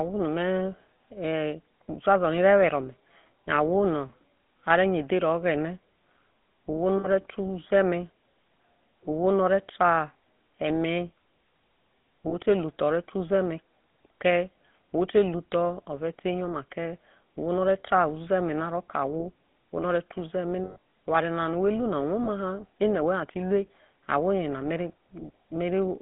ri re̠ were ome̠ ahwo no a re nya edhere o̠ghe̠ne̠, ohwo no o̠re̠ ta uzue̠me ohwo no ore ta ohwo fe lu tho̠ ore ta uzueme ke̠ e ohwo te lu tho̠ o̠re̠ ta eyona ke, owho no̠ o̠re̠ ta uzo e̠me na ro̠ ke̠ ahwo, ohwo ote lu tho̠ o̠re̠ ta no̠ oware no̠ whe lu na uwoma haha, ene̠ whe̠ ha ti lue ahwo ye na me̠re̠